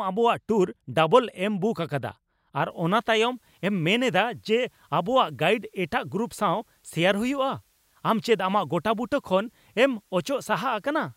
ᱟᱵᱚᱣᱟᱜ tour double ᱮᱢ book ᱟᱠᱟᱫᱟ ᱟᱨ ᱚᱱᱟ ᱛᱟᱭᱚᱢ ᱮᱢ ᱢᱮᱱ ᱮᱫᱟ ᱡᱮ ᱟᱵᱚᱣᱟᱜ ᱜᱟᱭᱤᱰ ᱮᱴᱟᱜ ᱜᱨᱩᱯ ᱥᱟᱶ ᱥᱮᱭᱟᱨ ᱦᱩᱭᱩᱜᱼᱟ ᱾ ᱟᱢ ᱪᱮᱫ ᱟᱢᱟᱜ ᱜᱚᱴᱟᱵᱩᱴᱟᱹ ᱠᱷᱚᱱ ᱮᱢ ᱚᱪᱚᱜ ᱥᱟᱦᱟ ᱟᱠᱟᱱᱟ ?